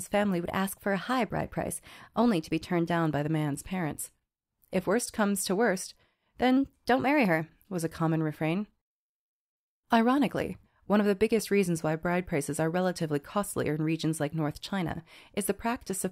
family would ask for a high bride price, only to be turned down by the man's parents. If worst comes to worst, then don't marry her, was a common refrain. Ironically, one of the biggest reasons why bride prices are relatively costlier in regions like North China is the practice of